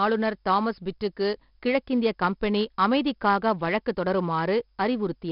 ஆளுநர் தாமஸ் பிட்டுக்கு கிழக்கிந்திய கம்பெனி அமைதிக்காக வழக்குத் தொடருமாறு அறிவுறுத்தியது.